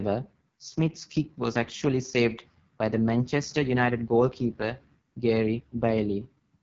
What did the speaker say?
Smith's kick was actually saved by the Manchester United goalkeeper, Gary Bailey.